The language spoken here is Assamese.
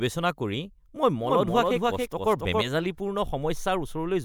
বিবেচনা কৰি মই মলত হোৱা সেই কষ্টকৰ বেমেজালিপূৰ্ণ সমস্যাৰ ওচৰলৈ